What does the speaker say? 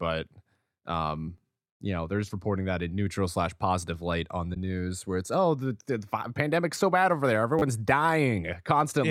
But um, you know, they're just reporting that in neutral slash positive light on the news, where it's oh the, the, the pandemic's so bad over there, everyone's dying constantly